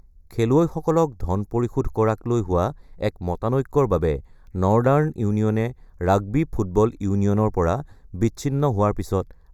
খেলুৱৈসকলক ধন পৰিশোধ কৰাক লৈ হোৱা এক মতানৈক্যৰ বাবে নৰ্দাৰ্ণ ইউনিয়নে ৰাগবী ফুটবল ইউনিয়নৰ পৰা বিচ্ছিন্ন হোৱাৰ পিছত